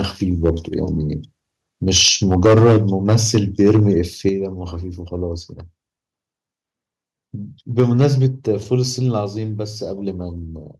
خفيف برضه يعني مش مجرد ممثل بيرمي إفيه دمه خفيف وخلاص يعني بمناسبة فول الصين العظيم بس قبل ما ن-